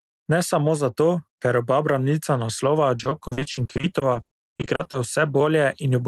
Ne samo zato, ker oba branilca naslova, Djokovič in Kvitova, igrata vse bolje in ju